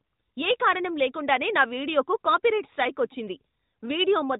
ఏ కారణం లేకుండానే నా వీడియోకు కాపీరైట్ స్ట్రైక్ వచ్చింది. వీడియో